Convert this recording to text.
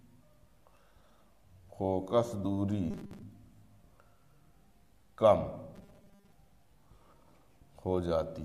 focus दूरी कम हो जाती